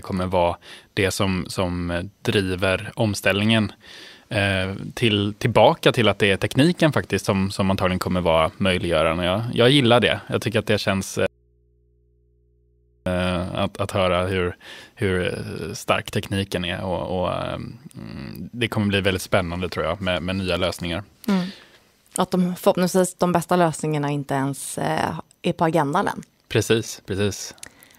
kommer vara det som, som driver omställningen. Till, tillbaka till att det är tekniken faktiskt som, som antagligen kommer vara möjliggörande. Jag, jag gillar det. Jag tycker att det känns, att, att höra hur, hur stark tekniken är. Och, och mm, det kommer bli väldigt spännande tror jag med, med nya lösningar. Mm. Att de förhoppningsvis de bästa lösningarna inte ens eh, är på agendan än. Precis, precis.